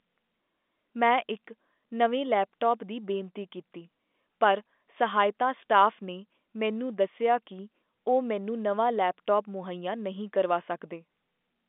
ਮੈਂ ਇੱਕ ਨਵੇਂ ਲੈਪਟਾਪ ਦੀ ਬੇਨਤੀ ਕੀਤੀ ਪਰ ਸਹਾਇਤਾ ਸਟਾਫ ਨੇ ਮੈਨੂੰ ਦੱਸਿਆ ਕੀ ਉਹ ਮੈਨੂੰ ਨਵਾਂ ਲੈਪਟਾਪ ਮੁਹੱਇਆ ਨਹੀਂ ਕਰਵਾ ਸਕਦੇ।